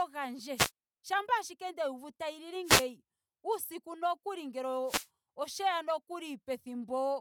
gandje. Shampa ashike ndeyi uvu tayi lili ngeyi uusiku nokuli ngele osheya nokuli pethimbo